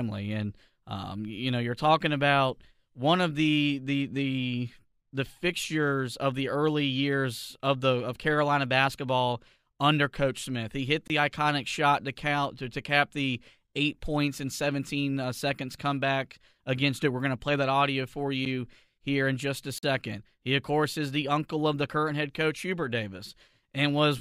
family. And, um, you know, you're talking about one of the, the, the, the fixtures of the early years of the of Carolina basketball under Coach Smith. He hit the iconic shot to count to, to cap the eight points in 17 uh, seconds comeback against it. We're going to play that audio for you here in just a second. He of course is the uncle of the current head coach Hubert Davis and was